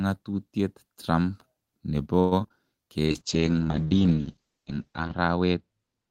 ng'atutiet Trump ne bo kecheng madini eng arawet;